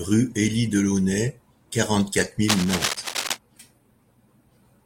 Rue Élie Delaunay, quarante-quatre mille Nantes